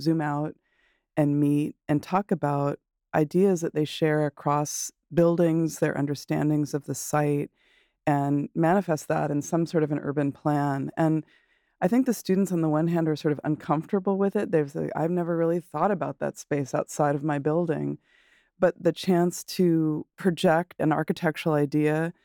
zoom out and meet and talk about ideas that they share across buildings, their understandings of the site, and manifest that in some sort of an urban plan. And I think the students on the one hand are sort of uncomfortable with it. They've said, I've never really thought about that space outside of my building. But the chance to project an architectural idea